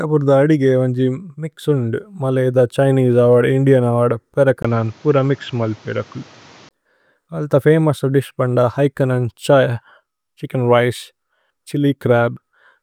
Singapore. ദു അദിഗേ വന്ഛി മിക്സ് ഓന്ദു മലയ് ദ ഛ്ഹിനേസേ। അവദ് ഇന്ദിഅന് അവദ് പേരകനന് പുര മിക്സ് മലിപിരകുല്। അല്ത ഫമോഉസ ദിശ് പന്ദ ഹൈകനന് ഛൈ, ഛിച്കേന്। Rice chilli crab